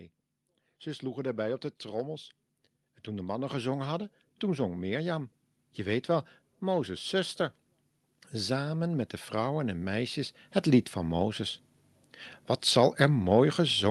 Ze sloegen daarbij op de trommels. En toen de mannen gezongen hadden, toen zong Mirjam, je weet wel, Mozes' zuster, samen met de vrouwen en meisjes het lied van Mozes. Wat zal er mooi gezongen